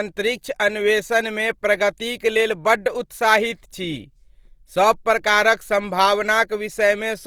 अन्तरिक्ष अन्वेषणमे प्रगतिक लेल बड्ड उत्साहित छी! सभ प्रकारक सम्भावनाक विषयमे